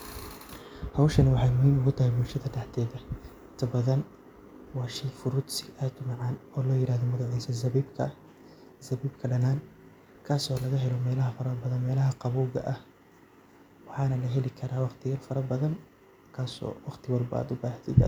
Howshan waxay muhiim utahay bulshada dhaxdeeda inta badan waa shey fruits ah oo aad u macaan oo la yirahdo zabibka, zabibkadhanan kaaso laga helo mela fara badan melaha qabowga ah waxana laheli karaa waqtiyaha badan kaaso markad u bahato